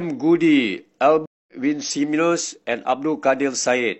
Goode Albert Winsemius and Abdul Kadir Syed